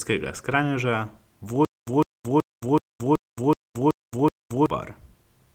judovskega skrajneža, vodji pripor.